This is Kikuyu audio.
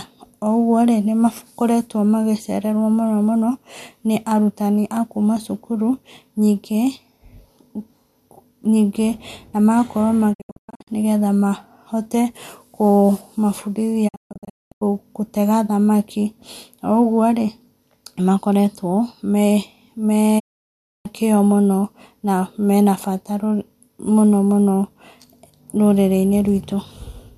Oũguo rĩ, nĩmakakoretwo magiceererwo mũno mũno nĩ arutani a kuuma cukuru nyingĩ na magakorwo magĩũka nĩgetha mahote kũmabundithia gũtega thamaki, oũguo rĩ nĩmakoretwo me kĩo mũno na mena bata mũno mũno rũrĩrĩ-inĩ rwitũ.